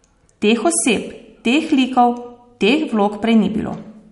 Teh oseb, teh likov, teh vlog prej ni bilo.